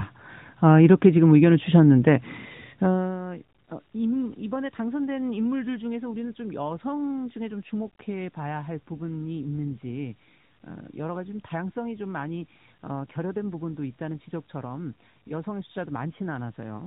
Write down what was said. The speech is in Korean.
어, 이렇게 지금 의견을 주셨는데 어, 어, 임, 이번에 당선된 인물들 중에서 우리는 좀 여성 중에 좀 주목해 봐야 할 부분이 있는지 어, 여러 가지 좀 다양성이 좀 많이 어, 결여된 부분도 있다는 지적처럼 여성의 숫자도 많지는 않아서요.